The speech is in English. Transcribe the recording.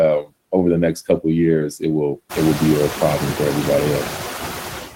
um, over the next couple years, it will it will be a problem for everybody else.